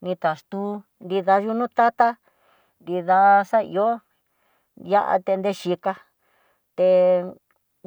ni taxu nida nu yu tata nrida xa ihó ihá tende xhiká te